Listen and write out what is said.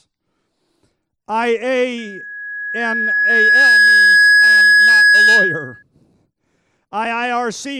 IANAL means I am not a lawyer. IIRC